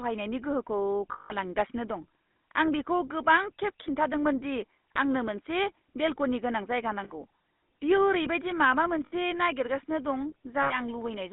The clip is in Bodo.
सहायनायनि गोहोखौ खोमालांगासिनो दं। आं बिखौ गोबां खेब खिन्थादोंमोन दि आंनो मोनसे बेलक'नि गोनां जायगा नांगौ। बियो ओरैबायदि माबा मोनसे नागिरगासिनो दं जाय आं लुबैनायजों